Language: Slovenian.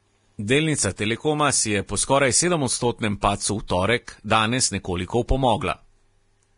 Delnica Telekoma si je po skoraj sedemodstotnem padcu v torek, danes nekoliko opomogla.